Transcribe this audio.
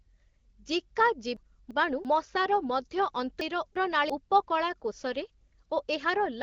Zika, ଜୀବାଣୁ ମଶାର ମଧ୍ୟ-ଅନ୍ତ୍ରନାଳୀର ଉପକଳା କୋଷରେ ଓ ଏହାର